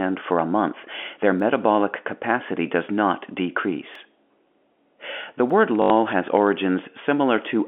for a month, their metabolic capacity does not decrease. The word loll has origins similar to